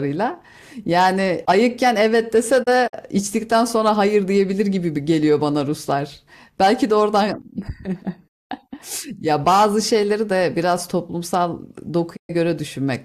kadarıyla. Yani ayıkken evet dese de içtikten sonra hayır diyebilir gibi bir- geliyor bana Ruslar. Belki de oradan ya bazı şeyleri de biraz toplumsal dokuya göre düşünmek